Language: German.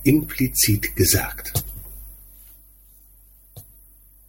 implizit gesagt.